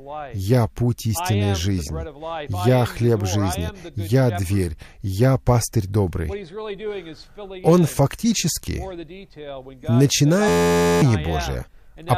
я путь истинной жизни, я хлеб жизни, я дверь, я пастырь добрый», он фактически начинает имени Божия, а